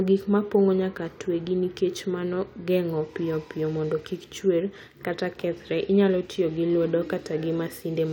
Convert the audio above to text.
gik mopong'o, nyaka twegi nikech mano geng'o piyo piyo mondo kik chuer kata kethre. Inyalo tiyo gi lwedo kata gi masinde